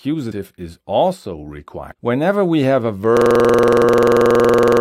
accusative is also required whenever we have a verb